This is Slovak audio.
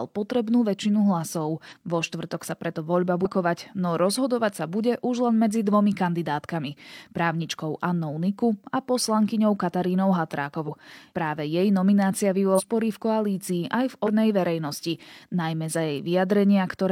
potrebnú väčšinu hlasov. Vo štvrtok sa preto voľba opakovať, no rozhodovať sa bude už len medzi dvomi kandidátkami, právničkou Annou Niku a poslankyňou Katarínou Hatrákovou. Práve jej nominácia vyvoláva rozpory v koalícii aj v odbornej verejnosti, najmä za jej vyjadrenia, ktoré